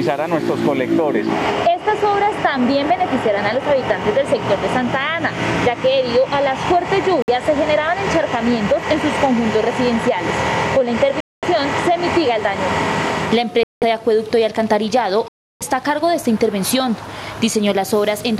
a nuestros colectores. Estas obras también beneficiarán a los habitantes del sector de Santa Ana, ya que debido a las fuertes lluvias se generaban encharcamientos en sus conjuntos residenciales. Con la intervención se mitiga el daño. La empresa de acueducto y alcantarillado está a cargo de esta intervención. Diseñó las obras en